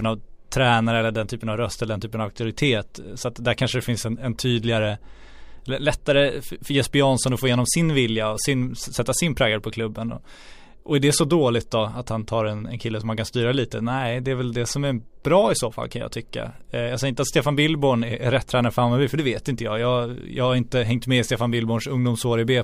av tränare eller den typen av röst eller den typen av auktoritet. Så att där kanske det finns en, en tydligare lättare för Jesper Jansson att få igenom sin vilja och sin, sätta sin prägel på klubben. Och är det så dåligt då att han tar en, en kille som man kan styra lite? Nej, det är väl det som är bra i så fall kan jag tycka. Eh, jag säger inte att Stefan Billborn är rätt tränare för Hammarby, för det vet inte jag. jag. Jag har inte hängt med i Stefan Billborns ungdomsår i BP